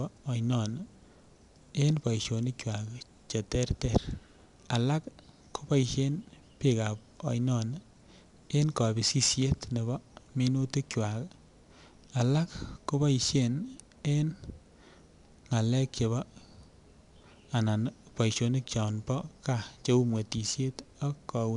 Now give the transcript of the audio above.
oinoni en boisionikwak che terter. Alak koboishen beekab oinon en kopisisiet nebo minutikwak alak koboishen en ngalek chebo anan boisionik chombo gaa che uu mwetishek ak